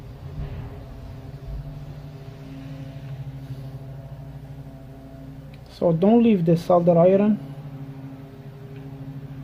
So don't leave the solder iron,